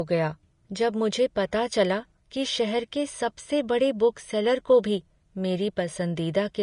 गया जब मुझे पता चला कि शहर के सबसे बड़े बुक सेलर को भी मेरी पसंदीदा